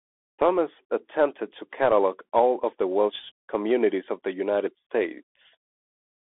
Thomas attempted to catalogue all of the Welsh communities of the United States.